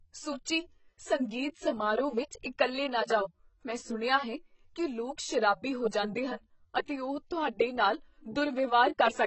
ਸੁੱਚੀ। ਸੰਗੀਤ ਸਮਾਰੋਹ ਵਿਚ ਇਕੱਲੇ ਨਾ ਜਾਓ। ਮੈਂ ਸੁਣਿਆ ਹੈ ਕੀ ਲੋਕ ਸ਼ਰਾਬੀ ਹੋ ਜਾਂਦੇ ਹਨ ਅਤੇ ਉਹ ਤੁਹਾਡੇ ਨਾਲ ਦੁਰਵਿਵਹਾਰ ਕਰ